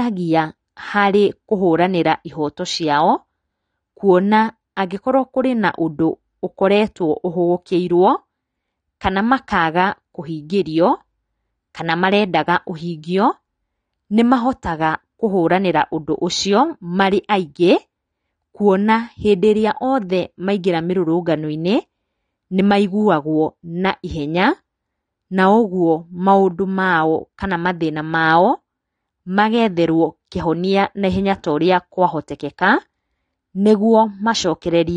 ũteithagia harĩ kũhũranĩra ihoto ciao, kuona angĩkorwo kũrĩ na ũndũ ũkoretwo ũhũgũkĩirwo, kana makaga kũhingĩrio, kana marendaga ũhingio, nĩ mahotaga kũhũranĩra ũndũ ũcio marĩ aingĩ, kuona hĩndĩ ĩrĩa othe maingĩra mĩrũrũngano-inĩ, nĩ maiguagwo na ihenya, na ũguo maũndũ mao kana mathĩna mao magetherwo kĩhonia na ihenya ta ũrĩa kwahoteteka, nĩguo macokererie